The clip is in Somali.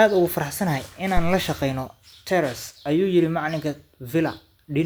aad ugu faraxsanahay inaan la shaqeyno Trez," ayuu yiri Macallinka Villa, Dean